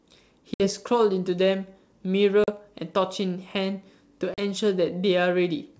he has crawled into them mirror and torch in hand to ensure that they are ready